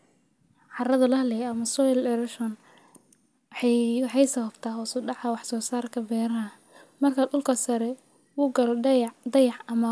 cara layirahdo soil erosion waxay sababta hos udaca wax sosarka beraha, marku galo dayac ama